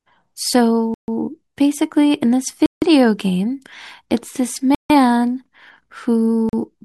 So basically, in this video game, it's this man who